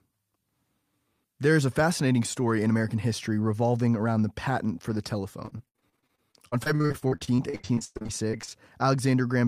There is a fascinating story in American history revolving around the patent for the telephone. On February 14, 1876, Alexander Graham